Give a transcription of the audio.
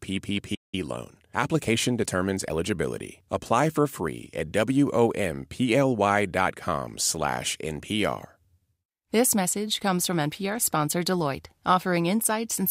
PPP loan. Application determines eligibility. Apply for free at womply.com slash NPR. This message comes from NPR sponsor Deloitte, offering insights and